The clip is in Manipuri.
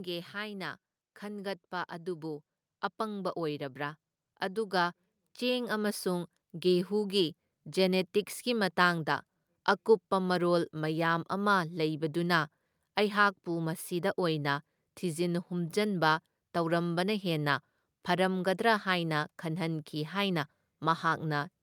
ꯍꯥꯏꯅ ꯈꯟꯒꯠꯄ ꯑꯗꯨꯕꯨ ꯑꯄꯪꯕ ꯑꯣꯏꯔꯕ꯭ꯔꯥ? ꯑꯗꯨꯒ ꯆꯦꯡ ꯑꯃꯁꯨꯡ ꯒꯦꯍꯨꯒꯤ ꯖꯦꯅꯦꯇꯤꯛꯁꯀꯤ ꯃꯇꯥꯡꯗ ꯑꯀꯨꯞꯄ ꯃꯔꯣꯜ ꯃꯌꯥꯝ ꯑꯃ ꯂꯩꯕꯗꯨꯅ ꯑꯩꯍꯥꯛꯄꯨ ꯃꯁꯤꯗ ꯑꯣꯏꯅ ꯊꯤꯖꯤꯟ ꯍꯨꯝꯖꯟꯕ ꯇꯧꯔꯝꯕꯅ ꯍꯦꯟꯅ ꯐꯔꯝꯒꯗ꯭ꯔꯥ ꯍꯥꯏꯕ ꯈꯟꯍꯟꯈꯤ ꯍꯥꯏꯅ ꯃꯍꯥꯛꯅ